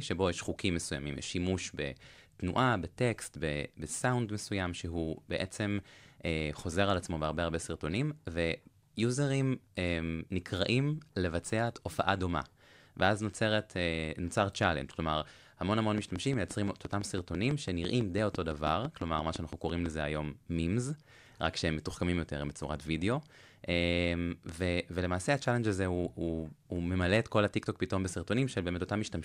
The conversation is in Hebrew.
שבו יש חוקים מסוימים, יש שימוש בתנועה, בטקסט, ב, בסאונד מסוים שהוא בעצם אה, חוזר על עצמו בהרבה הרבה סרטונים ויוזרים אה, נקראים לבצע הופעה דומה. ואז נוצרת, אה, נוצר צ'אלנג', כלומר, המון המון משתמשים מייצרים את אותם סרטונים שנראים די אותו דבר, כלומר, מה שאנחנו קוראים לזה היום מימס, רק שהם מתוחכמים יותר, הם בצורת וידאו, אה, ו, ולמעשה הצ'אלנג' הזה הוא, הוא, הוא ממלא את כל הטיקטוק פתאום בסרטונים של באמת אותם משתמשים